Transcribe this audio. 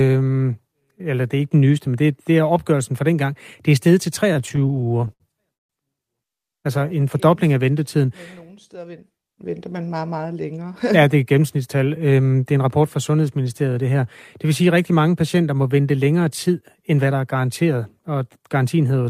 Øh, eller det er ikke den nyeste, men det, det er opgørelsen fra dengang. Det er steget til 23 uger. Altså en fordobling af ventetiden. Nogle steder venter man meget, meget længere. ja, det er gennemsnitstal. Øhm, det er en rapport fra Sundhedsministeriet, det her. Det vil sige, at rigtig mange patienter må vente længere tid, end hvad der er garanteret. Og garantien hedder jo